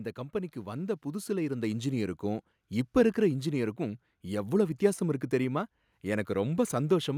இந்த கம்பெனிக்கு வந்த புதுசுல இருந்த இன்ஜினியருக்கும் இப்ப இருக்குற இன்ஜினியருக்கும் எவ்ளோ வித்தியாசம் இருக்கு தெரியுமா, எனக்கு ரொம்ப சந்தோஷமா